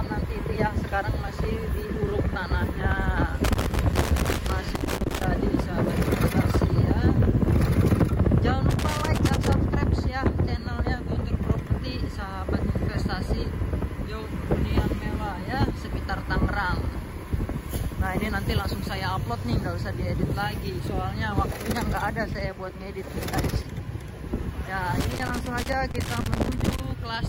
nanti itu yang sekarang masih diuruk tanahnya masih belum jadi sahabat investasi ya jangan lupa like dan subscribe ya channelnya Guntur Property sahabat investasi Yo Unian Mewah ya sekitar Tangerang nah ini nanti langsung saya upload nih nggak usah diedit lagi soalnya waktunya nggak ada saya buat ngedit guys ya ini langsung aja kita menuju